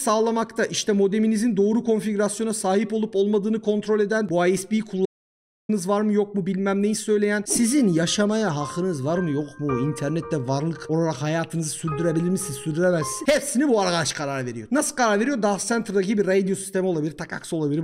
sağlamakta işte modeminizin doğru konfigürasyona sahip olup olmadığını kontrol eden, bu ISP'yi kullanmaya hakkınız var mı yok mu bilmem neyi söyleyen, sizin yaşamaya hakkınız var mı yok mu, internette varlık olarak hayatınızı sürdürebilir misiniz, sürdüremezsiniz. Hepsini bu arkadaş karar veriyor. Nasıl karar veriyor? Daha Center'daki bir radio sistemi olabilir, takaks olabilir,